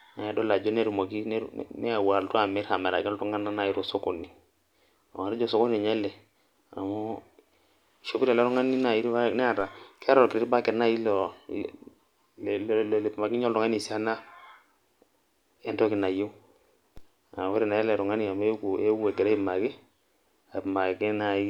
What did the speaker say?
nayau alotu amir, amiraki naaji iltunganak tosokoni ,atejio ninye osokoni naaji ele eishompitoa ele tungani ,neeta keeta orkiti backet naaji lopimakinyie oltungani esiana entoki nayieu.aa ore naa ele tungani amu eetuo engira apimaki